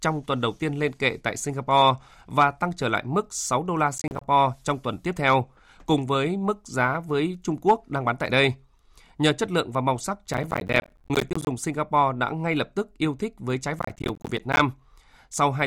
trong tuần đầu tiên lên kệ tại Singapore và tăng trở lại mức 6 đô la Singapore trong tuần tiếp theo – cùng với mức giá với Trung Quốc đang bán tại đây. Nhờ chất lượng và màu sắc trái vải đẹp, người tiêu dùng Singapore đã ngay lập tức yêu thích với trái vải thiều của Việt Nam. Sau 2